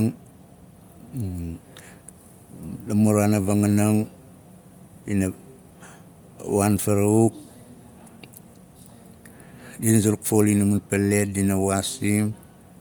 la muraana vanganang dina waan farawuk dina zuruk fauling a mun palet dina waasim